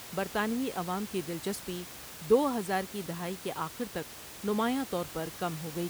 برطانوی عوام کی دلچسپی دو ہزار کی دہائی کے آخر تک نمایاں طور پر کم ہو گئی